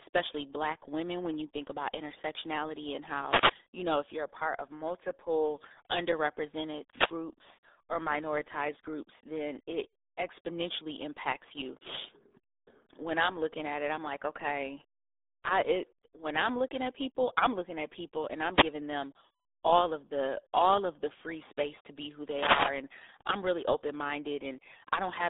especially black women when you think about intersectionality and how you know if you're a part of multiple underrepresented groups or minoritized groups then it exponentially impacts you when i'm looking at it i'm like okay i it when i'm looking at people i'm looking at people and i'm giving them all of the all of the free space to be who they are and i'm really open-minded and i don't have